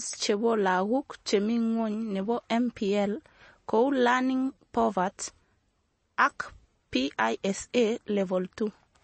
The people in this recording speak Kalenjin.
chebo laguk chemi ngwony nebo MPL,kou Learning Povert ak PISA Level 2